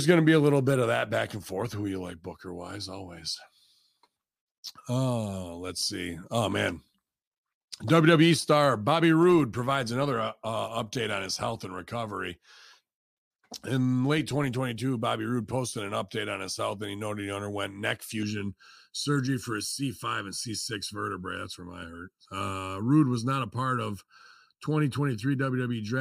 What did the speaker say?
going to be a little bit of that back and forth who you like booker wise always oh let's see oh man WWE star Bobby Roode provides another uh, uh, update on his health and recovery. In late 2022, Bobby Roode posted an update on his health and he noted he underwent neck fusion surgery for his C5 and C6 vertebrae. That's where my hurt. Uh, Roode was not a part of 2023 WWE